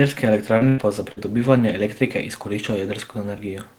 Jedrske elektrarne pa za pridobivanje elektrike izkoriščajo jedrsko energijo.